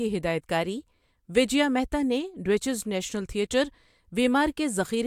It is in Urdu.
ہدایت کاری وجیا مہتا نے ڈوئچز نیشنل تھیٹر، ویمار کے ذخیرے